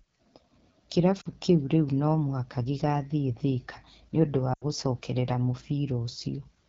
Kĩrabu kĩu rĩu no mũhaka gĩgathiĩ Thĩka nĩ ũndũ wa gũcokerera mũbira ũcio.